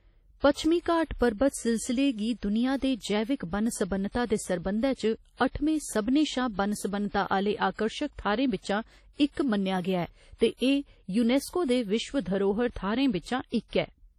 पच्छमी घाट पर्बत सिलसले गी दुनिया दे जैविक बन्न सबन्नता दे सरबंधै च अठमें सभनें शा बन्न सबन्नता आह्‌ले आकर्शक थाह्‌रें बिच्चा इक मन्नेआ गेआ ऐ ते एह्‌‌ यूनेस्को दे विश्व धरोह्‌र थाह्‌रें बिच्चा इक ऐ।